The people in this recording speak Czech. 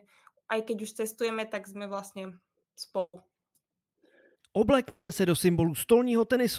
aj keď už cestujeme, tak sme vlastne spolu. Oblekněte se do symbolu stolního tenisu.